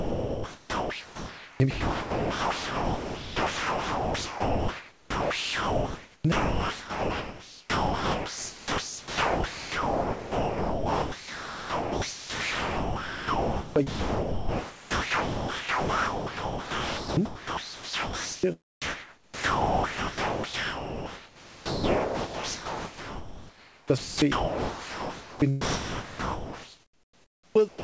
Molyneux beleuchten nämlich auf der einen Seite gerade in jener Zeit damals eine überraschende innerliche Freiheit. Also diese Existenz mit seiner Firma über Jahre und seinen Firmen als möchtegern Unternehmer über Jahre hinweg von Scheitern zu Scheitern und herumkrebsen zu rumkrebsen zu existieren und von Kreditkarten zu leben, das muss man ja auch erstmal abkönnen. Das haben wir ihn auch gefragt, ob ihn das nicht mitgenommen hat. Well, you